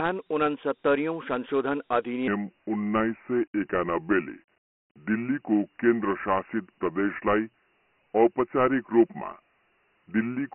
उनन्सत्तरीऔँ संशोधन, अधिनियम, उन्नाइस सय एकानब्बेले दिल्लीको केन्द्र शासित प्रदेशलाई औपचारिक रूपमा दिल्लीको